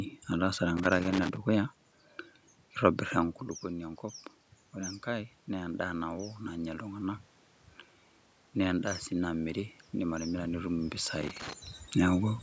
Ataasa tenkaraki enedukuya keitobir enkulupuoni enkop enkae na endaa nao nanya iltunganak naa endaa si namiri idim atimira nitumie impisai neeku